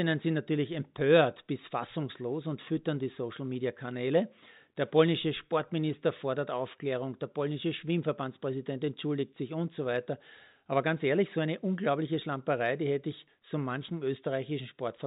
sind natürlich empört bis fassungslos und füttern die Social-Media-Kanäle. Der polnische Sportminister fordert Aufklärung, der polnische Schwimmverbandspräsident entschuldigt sich und so weiter. Aber ganz ehrlich, so eine unglaubliche Schlamperei, die hätte ich so manchem österreichischen Sportverband